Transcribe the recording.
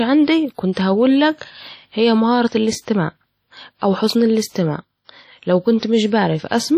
عندي، كنت هقول لك هي مهارة الاستماع أو حُسن الاستماع. لو كنت مش بعرف أسمع،